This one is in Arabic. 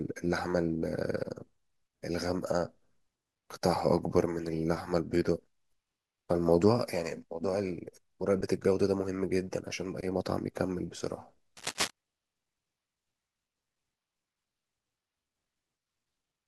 اللحمة ال- الغامقة قطعها أكبر من اللحمة البيضاء فالموضوع يعني موضوع ال- مراقبة الجودة ده مهم جدا عشان أي مطعم يكمل بصراحة